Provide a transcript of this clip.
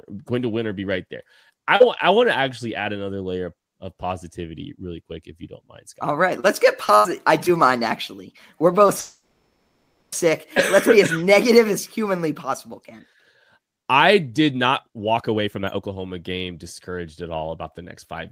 going to win or be right there. I, w- I want to actually add another layer of positivity really quick if you don't mind Scott. All right, let's get positive. I do mind actually. We're both sick. Let's be as negative as humanly possible, Ken. I did not walk away from that Oklahoma game discouraged at all about the next 5